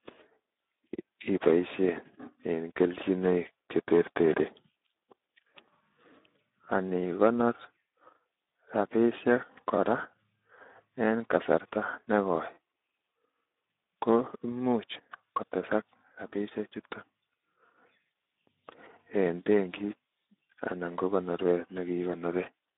asikoibaishen en kelchinoek cheterter anikonor kora en negoi ko imuche kotesak en bengiit anan anan konoruet